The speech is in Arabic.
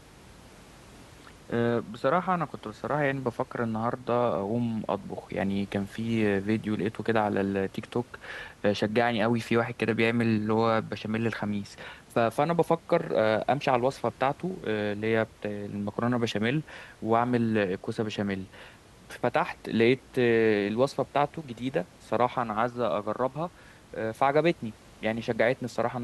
أه بصراحة أنا كنت بصراحة يعني بفكر النهاردة أقوم أطبخ يعني كان في فيديو لقيته كده على التيك توك آه، شجعني قوي في واحد كده بيعمل اللي هو بشاميل الخميس ف- فأنا بفكر آه، أمشي على الوصفة بتاعته آه، اللي هي بت- المكرونة بشاميل وأعمل كوسة بشاميل فتحت لقيت آه، الوصفة بتاعته جديدة صراحة أنا عايز أجربها آه، فعجبتني يعني شجعتني الصراحة إن